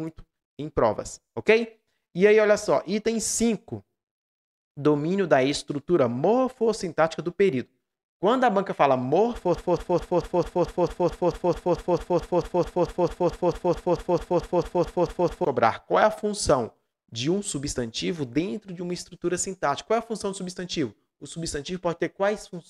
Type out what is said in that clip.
muito em provas, ok? E aí, olha só, item 5, domínio da estrutura morfossintática do período. Quando a banca fala morfossintático, cobrar qual é a função de um substantivo dentro de uma estrutura sintática. Qual é a função do substantivo? O substantivo pode ter quais